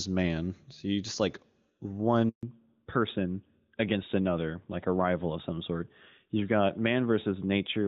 man. So you just like one person against another, like a rival of some sort. You've got man versus nature,